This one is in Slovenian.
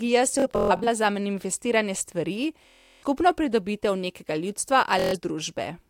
magija se je uporabljala za manifestiranje stvari skupno pridobitev nekega ljudstva združbe.